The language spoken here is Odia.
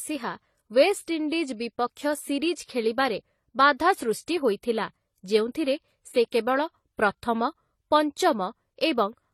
ମସିହା ୱେଷ୍ଟଇଣ୍ଡିଜ୍‌ ବିପକ୍ଷ ସିରିଜ୍‌ ଖେଳିବାରେ ବାଧା ସୃଷ୍ଟି ହୋଇଥିଲା ଯେଉଁଥିରେ ସେ କେବଳ ପ୍ରଥମ, ପଞ୍ଚମ ଏବଂ